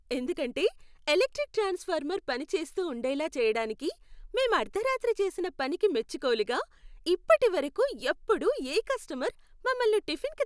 ఎందుకంటే, electric transformer పని చేస్తూ ఉండేలా చేయడానికి మేం అర్ధరాత్రి చేసిన పనికి మెచ్చుకోలుగా, ఇప్పటి వరకు ఎప్పుడూ ఏ కస్టమర్ మమ్మల్ని టిఫిన్కు